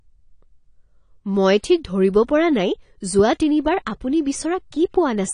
মই ঠিক ধৰিব পৰা নাই যোৱা তিনিবাৰ আপুনি বিচৰা কি পোৱা